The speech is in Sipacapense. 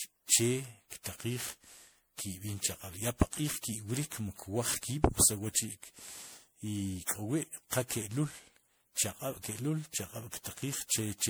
che ktaqiij ki'b'inikm chaq'ab' ya paq'iik ki'wrik mu kwaj kiib' o se wa'chi' ik'o wi'qa ke'luul chaq'ab'ke'luul chaq'ab'ktaqiij che che